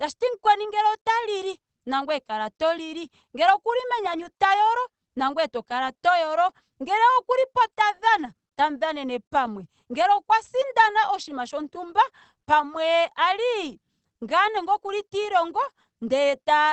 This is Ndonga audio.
Tashiti ngele mukweni ota lili. nangweye kala to lili. ngele okuli menyanyu ta yolo. nangweye to kala to yolo. ngele okulipo ta dhana. tamu dhanene pamwe. Ngele okwa sindana oshinima shontumba. pamwe kwali ngaa nando tiilongo. ndee ta